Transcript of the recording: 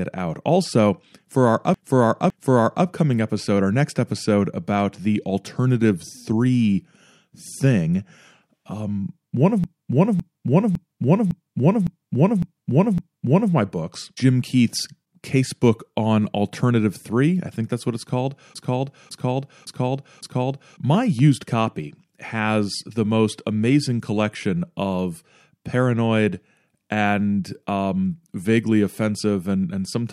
it out. Also, for our upcoming episode, our next episode about the alternative three thing, um, one of my books, Jim Keith's Casebook on Alternative Three, I think that's what it's called, my used copy has the most amazing collection of paranoid and um, vaguely offensive and, and